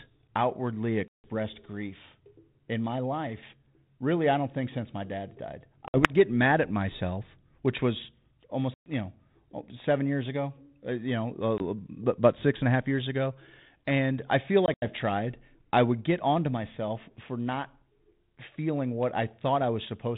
outwardly expressed grief in my life really, I don't think since my dad's died. I get mad at myself, which was almost, you know, seven years ago, uh, you know, uh, about six and a half years ago. And I feel like I've tried. I would get onto myself for not feeling what I thought I was supposed